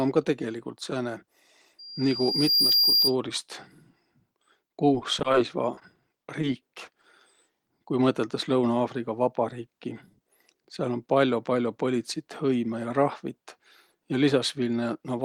um ka tegeligult sääne nigu mitmõst kultuurist kuuh saisva riik, ku mõtõldas Lõunõ-Afriga Vabariiki. Sääl um pall'o-pall'o põlitsit hõimõ ja rahvit ja lisas viil na- naaq